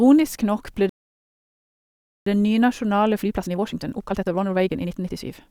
Ironisk nok ble den nye nasjonale flyplassen i Washington oppkalt etter Ronald Reagan i 1997.